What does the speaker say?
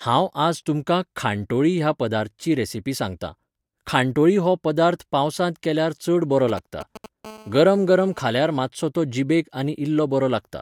हांव आज तुमकां खानटोळी ह्या पदार्थची रॅसिपी सांगतां. खानटोळी हो पदार्थ पावसांत केल्यार चड बरो लागता. गरम गरम खाल्यार मात्सो तो जीबेक आनी इल्लो बरो लागता